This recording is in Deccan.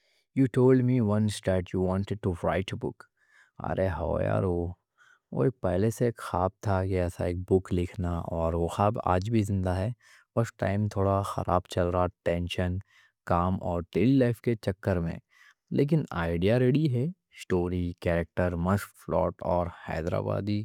یو ٹولڈ می ونس ڈیٹ یو وانٹڈ ٹو رائٹ اے بُک۔ ارے ہاؤ یارو، وہ پہلے سے ایک خواب تھا کہ ایسا ایک بُک لکھنا۔ اور وہ خواب آج بھی زندہ ہے، بس ٹائم تھوڑا خراب چل رہا، ٹینشن، کام اور ڈیلی لائف کے چکر میں۔ لیکن آئیڈیا ریڈی ہے: سٹوری، کریکٹر، مشق، پلاٹ اور حیدرآبادی